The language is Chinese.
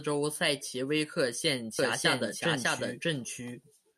州塞奇威克县辖下的镇区。